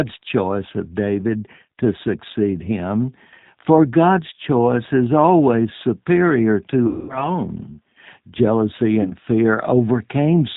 choice of David to succeed him, for God's choice is always superior to own. Jealousy and fear overcame